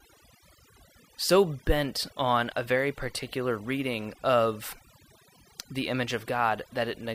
so bent on a very particular reading of the image of God that it